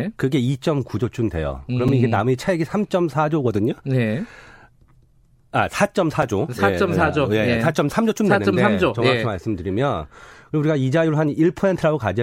그게 2.9조쯤 돼요. 그러면 음. 이게 남의 차액이 3.4조거든요. 아, 예. 아, 4.4조. 4.4조. 예, 예. 4.3조쯤 예. 4.3조. 되는데 정확히 예. 말씀드리면 우리가 이자율 한 1%라고 가정해